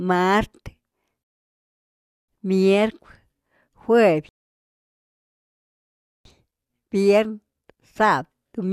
mart, mierkw, juev, viern, sab,